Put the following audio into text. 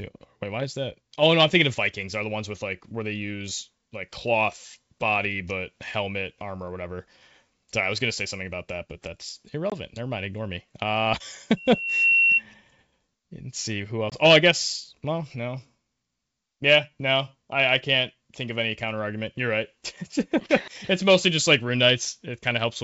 Wait, why is that? Oh no, I'm thinking of Vikings are the ones with like where they use like cloth body but helmet, armor, whatever. Sorry, I was gonna say something about that, but that's irrelevant. Never mind, ignore me. Uh And see who else. Oh, I guess. Well, no. Yeah, no. I, I can't think of any counter argument. You're right. it's mostly just like Rune Knights, it kind of helps